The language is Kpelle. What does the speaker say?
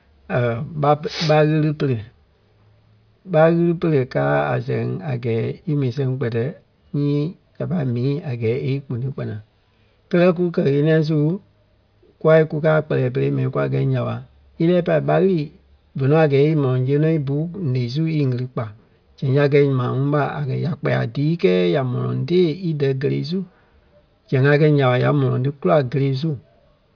ɓá- ɓá ɣili pere. ɓá ɣili pere káa a sɛŋ a gɛɛ í mii sɛŋ kpɛ́tɛ nyii ya pâi mii a gɛɛ e íkponoi kpanaŋ. Kɛ́lɛ kú kɛ ɣeniɛi su kûa kukaa kpɛlɛɛ pere mɛni kwa gɛ́i nya ɓa ílɛɛ pâi ɓá ɣili vé nɔ a gɛɛ í mɔlɔŋ siɣe nɔ́ í bú ǹeɣii su í ɣili kpa. Zɛŋ ya gɛi maa ŋuŋ ɓa a gɛɛ ya a kpɛɛ dii kɛ́ɛ ya mɔlɔŋ tèe í dɛ̀ kele su, zɛŋ a kɛi nya ɓa ya mɔlɔŋ ti kula kele su